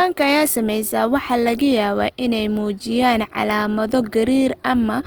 ay saamaysay waxaa laga yaabaa inay muujiyaan calaamado gariir ama